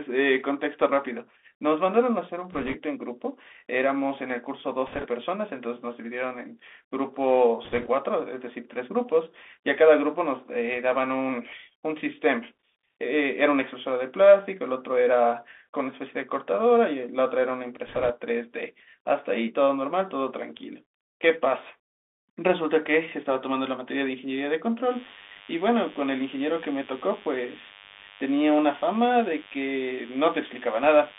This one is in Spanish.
eh, contexto rápido. Nos mandaron a hacer un proyecto en grupo. Éramos en el curso 12 personas, entonces nos dividieron en grupos de cuatro, es decir, tres grupos, y a cada grupo nos eh, daban un, un sistema. Eh, era una extrusora de plástico, el otro era con una especie de cortadora y la otra era una impresora tres d Hasta ahí todo normal, todo tranquilo. ¿Qué pasa? Resulta que estaba tomando la materia de ingeniería de control y bueno, con el ingeniero que me tocó, pues tenía una fama de que no te explicaba nada,